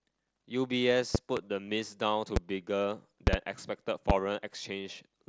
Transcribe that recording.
U B S put the miss down to bigger than expected foreign exchange